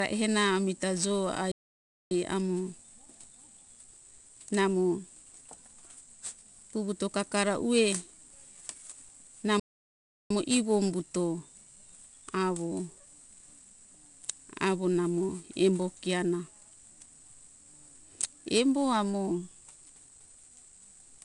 ehena amita jo ai amo namo puvuto kakara uwe namo ivo umbuto awo - awo namo embo ke ana embo amo